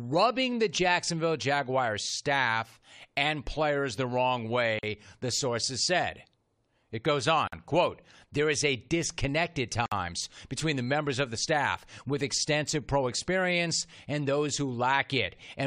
rubbing the Jacksonville Jaguars staff and players the wrong way, the sources said. It goes on, quote, there is a disconnect at times between the members of the staff with extensive pro experience and those who lack it, and